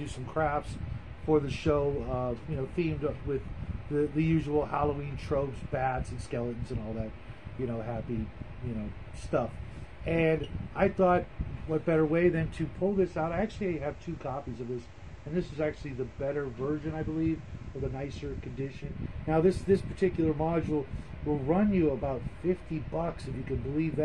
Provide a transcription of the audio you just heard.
do some crafts for the show, uh, you know, themed up with the, the usual Halloween tropes, bats and skeletons and all that, you know, happy, you know, stuff. And I thought, what better way than to pull this out? I actually have two copies of this, and this is actually the better version, I believe, or the nicer condition. Now, this this particular module will run you about 50 bucks if you can believe